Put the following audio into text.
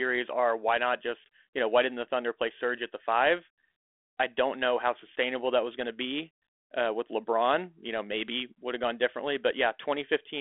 series are why not just, you know, why didn't the Thunder play Serge at the five? I don't know how sustainable that was going to be uh, with LeBron. You know, maybe would have gone differently. But yeah, 2015,